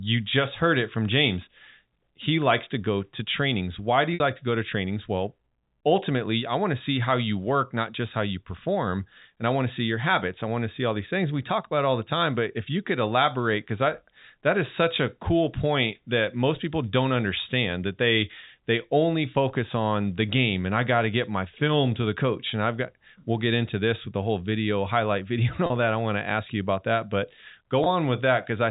you just heard it from james he likes to go to trainings. Why do like to go to trainings? Well, ultimately, I want to see how you work, not just how you perform. And I want to see your habits. I want to see all these things we talk about all the time. But if you could elaborate, because I that is such a cool point that most people don't understand that they they only focus on the game and I got to get my film to the coach. And I've got we'll get into this with the whole video highlight video and all that. I want to ask you about that, but go on with that because I